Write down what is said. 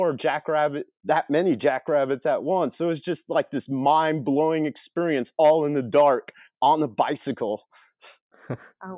jackrabbit that many jackrabbits at once. So it's just like this mind blowing experience all in the dark on a bicycle. oh